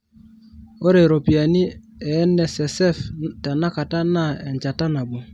ore ropiyani e nssf tenakataa naa enchata nabo